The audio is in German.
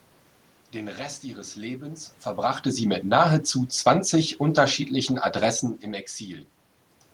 Den Rest ihres Lebens verbrachte sie mit nahezu zwanzig unterschiedlichen Adressen im Exil.